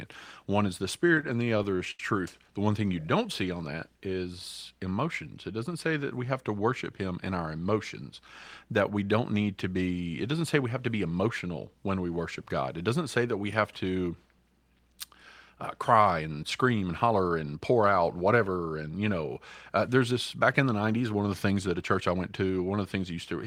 one is the spirit and the other is truth the one thing you don't see on that is emotions it doesn't say that we have to worship him in our emotions that we don't need to be it doesn't say we have to be emotional when we we worship God. It doesn't say that we have to uh, cry and scream and holler and pour out whatever and you know uh, there's this back in the 90s one of the things that a church I went to one of the things that used to